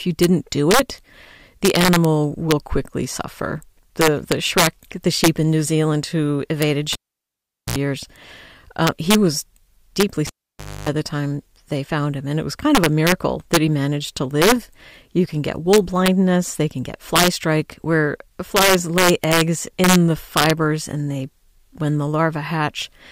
you didn't do it, the animal will quickly suffer. The the Shrek, the sheep in New Zealand who evaded years, uh, he was deeply the time they found him, and it was kind of a miracle that he managed to live. You can get wool blindness, they can get fly strike, where flies lay eggs in the fibers, and they, when the larvae hatch,